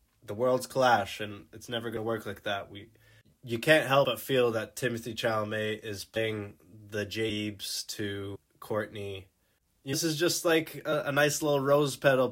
The worlds clash, and it's never going to work like that. We, you can't help but feel that Timothy Chalamet is playing the J Beebs to Kourtney. You this is just like a, a nice little rose petal